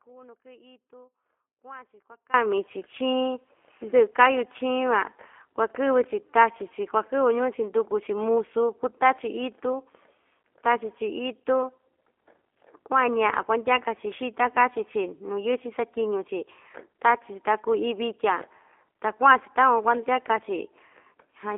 kuaka'mi‑chi chiin ndɨ'ɨ kayu chiin van kuakɨ'vɨ‑chi tachi‑chi kuakɨ'vɨ ñu'un‑chi nduku‑chi musu kutachi itu tachi‑chi itu kua'an ña'a kuandyaka‑chi xita kachi‑chi nu yɨ'ɨ‑chi satyiñu‑chi tachi‑chi ta kuu iin vitya ta kua'an‑chi takuan kuandyaka‑chi